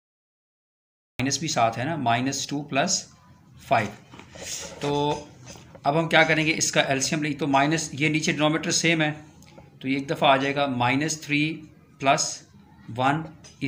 minus भी साथ है ना माइनस टू प्लस फाइव तो अब हम क्या करेंगे इसका एल्शियम लेंगे तो माइनस ये नीचे डिनोमीटर सेम है तो ये एक दफ़ा आ जाएगा माइनस थ्री प्लस वन